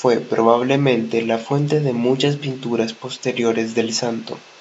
fue probablemente la fuente de muchas pinturas posteriores del santo.